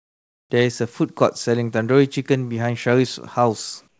there is a food court selling Tandoori Chicken behind Sharif's house